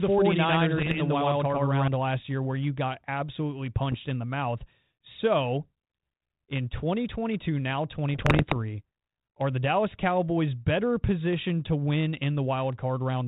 the 49ers in the wild card round last year where you got absolutely punched in the mouth. So, in 2022, now 2023, are the Dallas Cowboys better positioned to win in the wild card round